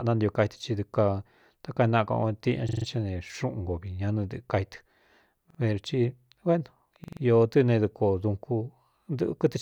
nántio ka ítɨ i d ka takaénakaank o tiꞌinña chá ne xúꞌun nko vi ñanɨ dɨ̄ꞌkaít vrti uén i tɨ́ ne dkuo ɨꞌkɨtɨ